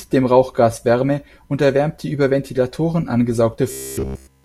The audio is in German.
dem Rauchgas Wärme und erwärmt die über Ventilatoren angesaugte Frischluft.